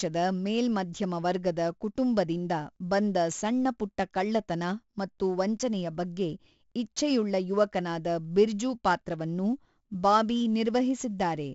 ಮೇಲ್ಮಧ್ಯಮ ವರ್ಗದ ಕುಟುಂಬದಿಂದ ಬಂದ ಸಣ್ಣ-ಪುಟ್ಟ ಕಳ್ಳತನ ಮತ್ತು ವಂಚನೆಯ ಬಗ್ಗೆ ಇಚ್ಛೆಯುಳ್ಳ ಯುವಕನಾದ ಬಿರ್ಜು ಪಾತ್ರವನ್ನು ಬಾಬಿ ನಿರ್ವಹಿಸಿದ್ದಾರೆ.